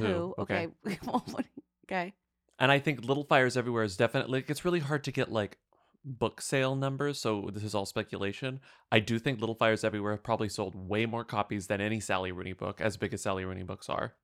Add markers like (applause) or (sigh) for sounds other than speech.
Who? Okay. Okay. (laughs) okay. And I think Little Fires Everywhere is definitely, like, it's really hard to get like book sale numbers, so this is all speculation. I do think Little Fires Everywhere have probably sold way more copies than any Sally Rooney book, as big as Sally Rooney books are.